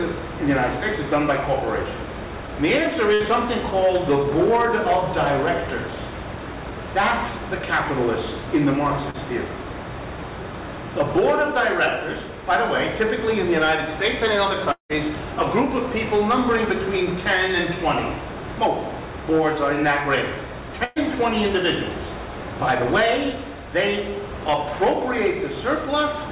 in the United States is done by corporations. And the answer is something called the board of directors. That's the capitalist in the Marxist theory. The board of directors, by the way, typically in the United States and in other countries, a group of people numbering between 10 and 20, most boards are in that grade. 10 and 20 individuals. By the way, they appropriate the surplus,